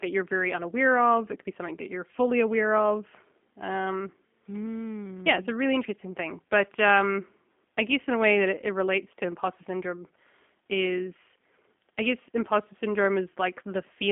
that you're very unaware of. It could be something that you're fully aware of. Um, mm. Yeah, it's a really interesting thing. But um, I guess in a way that it, it relates to imposter syndrome is, I guess imposter syndrome is like the